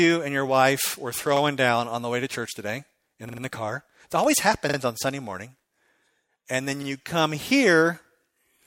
you and your wife were throwing down on the way to church today in the car? It always happens on Sunday morning. And then you come here,